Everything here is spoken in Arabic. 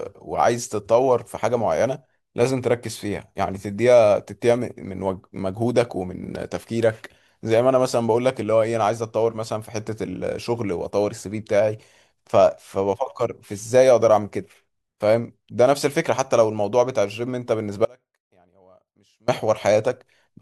وعايز تتطور في حاجة معينة لازم تركز فيها يعني تديها تديها من من وج- مجهودك ومن تفكيرك زي ما انا مثلا بقول لك اللي هو ايه انا عايز اتطور مثلا في حتة الشغل واطور السي في بتاعي ف... فبفكر في ازاي اقدر اعمل كده فاهم ده نفس الفكرة حتى لو الموضوع بتاع الجيم انت بالنسبة محور حياتك